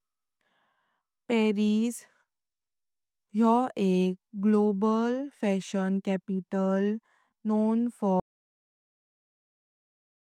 Paris is a global fashion capital, known for